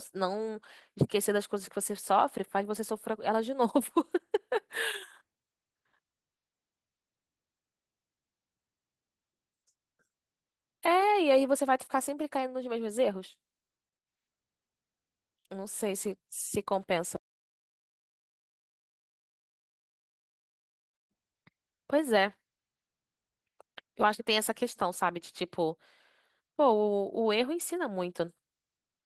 não esquecer das coisas que você sofre faz você sofrer elas de novo. É, e aí você vai ficar sempre caindo nos mesmos erros. Não sei se se compensa. Pois é, eu acho que tem essa questão, sabe? De tipo, pô, o, o erro ensina muito.